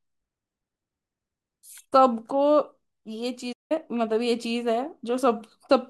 सबको ये चीज मतलब ये चीज है जो सब सबको